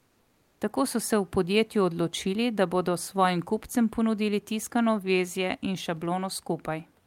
Tako so se v podjetju odločili, da bodo svojim kupcem ponudili tiskano vezje in šablono skupaj.